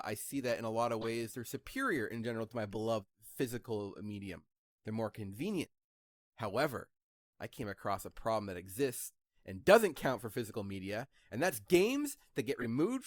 I see that in a lot of ways they're superior in general to my beloved physical medium. They're more convenient. However, I came across a problem that exists and doesn't count for physical media, and that's games that get removed